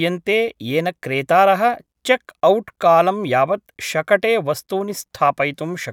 दीयन्ते येन क्रेतारः चेक् औट्कालं यावत् शकटे वस्तूनि स्थापयितुं